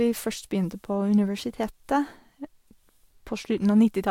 vi først begynte på universitetet på slutten av nittitallet.